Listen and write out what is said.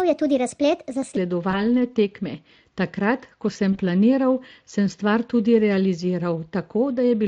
je tudi razplet zasledovalne tekme: ''Takrat, ko sem planiral, sem stvar tudi realiziral, tako da je